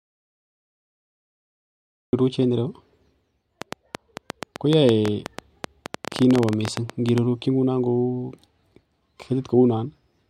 kokiruruch en ireu ko yoe kit neoo missing ngirurukyi ngunon ketit kounon